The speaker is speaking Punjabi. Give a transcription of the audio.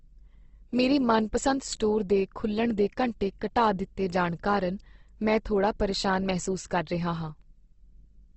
ਮੇਰੇ ਮਨਪਸੰਦ ਸਟੋਰ ਦੇ ਖੁੱਲਣ ਦੇ ਘੰਟੇ ਘਟਾ ਦਿੱਤੇ ਜਾਣ ਕਾਰਨ ਮੈਂ ਥੋੜਾ ਪਰੇਸ਼ਾਨ ਮਹਿਸੂਸ ਕਰ ਰਿਹਾ ਹਾਂ।